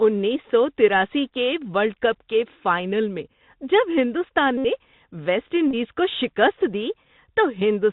اُنیس سو تراسی کے ورلڈ کپ کے فائنل میں جب ہندوستان نے ویسٹ انڈیز کو شکست دی تو